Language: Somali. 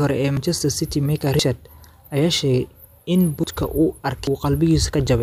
hore ee Manchester City Micah Richards ayaa sheegay in boodhka uu arkay uu qalbigiisa ka jabay.